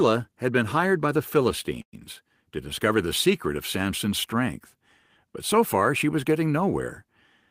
had been hired by the Philistines to discover the secret of Samson's strength, but so far she was getting nowhere.